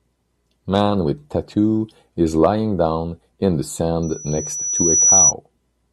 Man with tattoo is lying down in the sand next to a cow.